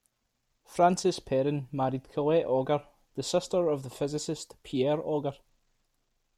Francis Perrin married Colette Auger, the sister of the physicist Pierre Auger.